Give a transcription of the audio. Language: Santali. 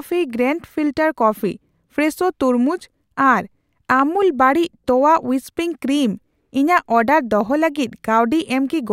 coffee grand filter coffee, Fresho ᱛᱩᱨᱢᱩᱡ, ᱟᱨ ᱟᱢᱩᱞ ᱵᱟᱹᱲᱤᱡ ᱛᱚᱣᱟ ᱦᱩᱭᱤᱥᱯᱤᱝ ᱠᱨᱤᱢ ᱤᱧᱟᱜ ᱚᱰᱟᱨ ᱫᱚᱦᱚ ᱞᱟᱹᱜᱤᱫ ᱠᱟᱹᱣᱰᱤ ᱮᱢ ᱠᱤ